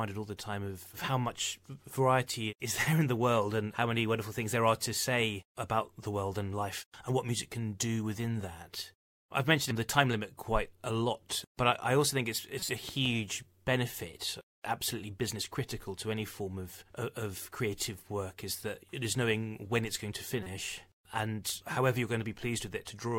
all the time of, of how much variety is there in the world and how many wonderful things there are to say about the world and life and what music can do within that. I've mentioned the time limit quite a lot, but I, I also think it's it's a huge benefit, absolutely business critical to any form of of creative work, is that it is knowing when it's going to finish and however you're going to be pleased with it to draw